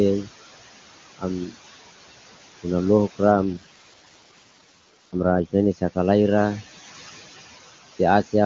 am huna lohuk lam. Amra aifneni sakaalay ra, se asam,